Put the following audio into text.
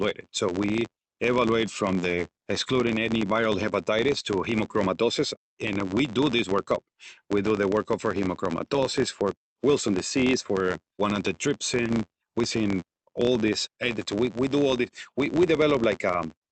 evaluated. So we evaluate from the excluding any viral hepatitis to hemochromatosis. And we do this workup. We do the workup for hemochromatosis, for Wilson disease, for one antitrypsin. We've seen all this. We, we do all this. We, we develop like um,